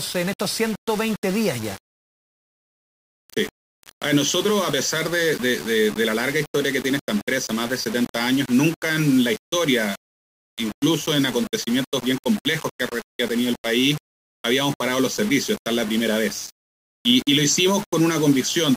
en estos 120 días ya. Sí. A nosotros, a pesar de, de, la larga historia que tiene esta empresa, más de 70 años, nunca en la historia, incluso en acontecimientos bien complejos que ha, tenido el país, habíamos parado los servicios. Esta la primera vez. Y, lo hicimos con una convicción